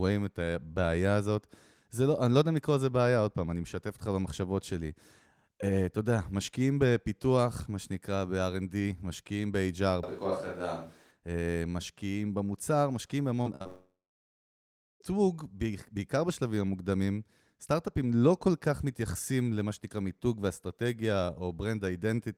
רואים את הבעיה הזאת. זה לא, אני לא יודע אם לקרוא לזה בעיה, עוד פעם, אני משתף אותך במחשבות שלי. Uh, אתה יודע, משקיעים בפיתוח, מה שנקרא ב-R&D, משקיעים ב-HR, בכוח אדם, אה, משקיעים במוצר, משקיעים המון, אבל במיתוג, בעיקר בשלבים המוקדמים, סטארט-אפים לא כל כך מתייחסים למה שנקרא מיתוג ואסטרטגיה, או ברנד אידנטיטי,